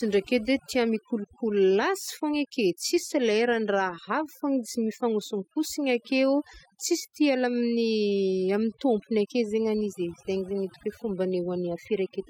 ndraiky edy e, tia mikolokolo lasy fogna ake, tsisy leran-drah hafan-tsy mifagnosikosign akeo. Tsisy tia hiala amin'ny- amy tompony ake zegny an'izy e. Zeiny zegny n hitako hoe fomba anehoan'ny a